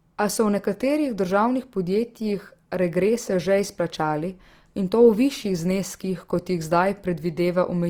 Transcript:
A so v nekaterih državnih podjetjih regrese že izplačali, in to v višjih zneskih, kot jih zdaj predvideva